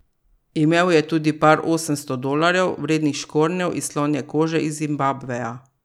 Imel je tudi par osemsto dolarjev vrednih škornjev iz slonje kože iz Zimbabveja.